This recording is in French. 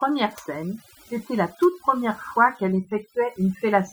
première scène, c'était la toute première fois qu'elle effectuait une fellation.